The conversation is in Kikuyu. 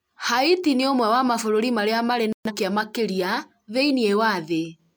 Haiti nĩ ũmwe wa mabũrũri marĩa marĩ ũkĩa makĩria thĩiniĩ wa thĩ